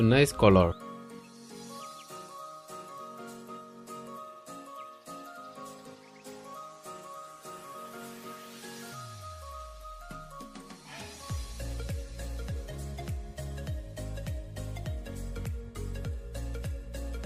nice color.